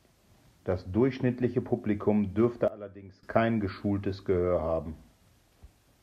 Das durchschnittliche Publikum dürfte allerdings kein geschultes Gehör haben.